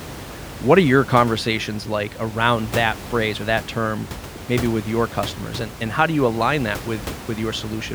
What are your conversations like around that phrase or that term, maybe with your customers? And, and how do you align that with, with your solution?